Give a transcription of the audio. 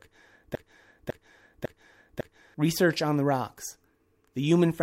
Research on the Rocks, The Human